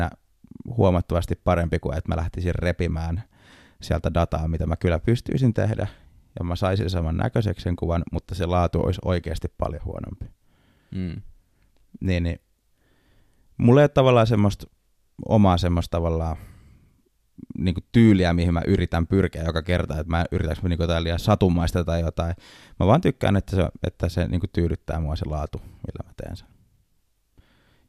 huomattavasti parempi kuin, että mä lähtisin repimään sieltä dataa, mitä mä kyllä pystyisin tehdä – ja mä saisin saman näköiseksi sen kuvan, mutta se laatu olisi oikeasti paljon huonompi. Mm. Niin, niin. Mulla ei ole tavallaan semmoista omaa semmoista tavallaan niin tyyliä, mihin mä yritän pyrkiä joka kerta, että mä yritän niin jotain liian satumaista tai jotain. Mä vaan tykkään, että se, että se niin tyydyttää mua se laatu, millä mä teen sen.